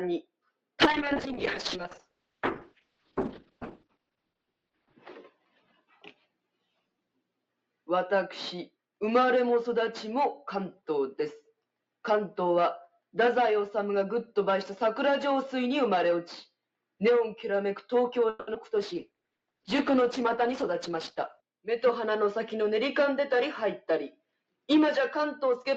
んに、怠慢仁義発します。私生まれも育ちも関東です関東は太宰治がぐっと倍した桜上水に生まれ落ちネオンきらめく東京副都心塾の巷に育ちました目と鼻の先の練り噛んでたり入ったり今じゃ関東スケ